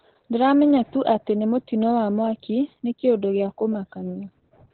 Ndĩramenya tu atĩ nĩ mũtĩno wa mwakĩ, nĩ kĩundũ gĩa kũmakanĩa